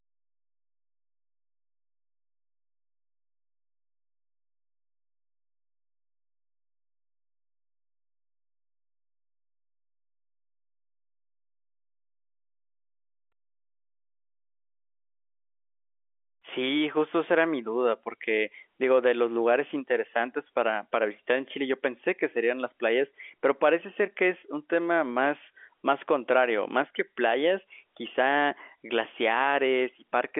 Sí, justo esa era mi duda, porque digo, de los lugares interesantes para, para visitar en Chile, yo pensé que serían las playas, pero parece ser que es un tema más, más contrario, más que playas, quizá glaciares y parques